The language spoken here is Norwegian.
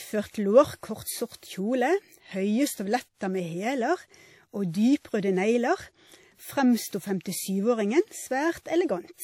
Iført lårkort sort kjole, høye støvletter med hæler og dyprøde negler fremsto 57-åringen svært elegant.